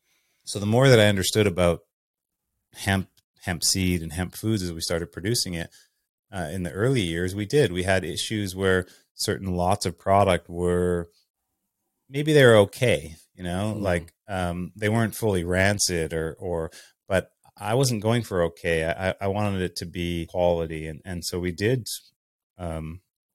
so the more that I understood about hemp hemp seed and hemp foods as we started producing it uh, in the early years we did we had issues where certain lots of product were maybe they were okay you know mm. like um, they weren't fully rancid or or but i wasn't going for okay i, I wanted it to be quality and, and so we did um,